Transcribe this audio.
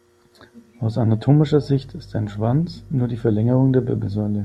Aus anatomischer Sicht ist ein Schwanz nur die Verlängerung der Wirbelsäule.